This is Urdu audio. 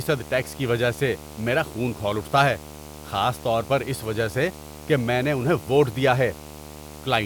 فیصد ٹیکس کی وجہ سے میرا خون کھول اٹھتا ہے، خاص طور پر اس وجہ سے کہ میں نے انہیں ووٹ دیا ہے۔ (کلائنٹ)